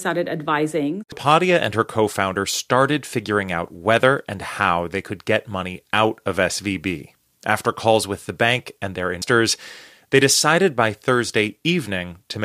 started advising. Kapadia and her co founder started figuring out whether and how they could get money out of SVB. After calls with the bank and their investors, they decided by Thursday evening to